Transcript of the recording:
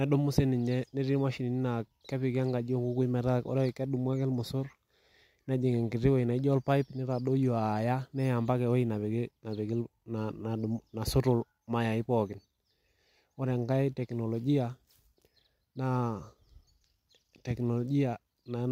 netii imashinini naa kepiki enkaji oonkukui metaa kesumu ake irmosor nepik enkiti weueji neijio orpaep neitadoyio aaya neya ewueji nesoto irmae pookin ore enkae teknolojia naa technologia naa